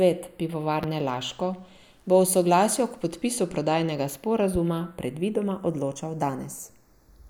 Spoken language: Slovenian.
svet Pivovarne Laško bo o soglasju k podpisu prodajnega sporazuma predvidoma odločal danes.